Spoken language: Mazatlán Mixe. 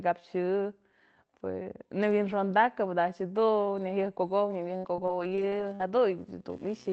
nyamakapxyë jue nëwi'inxondakëp da'a a'ax jedun nyëjëjkukow nyëwi'inkukowëyë jaduntyë dun i'ixë